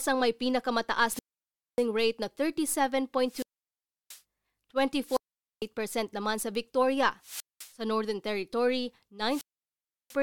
ang may pinakamataas rate na 37.2%. 24.8% naman sa Victoria. Sa Northern Territory,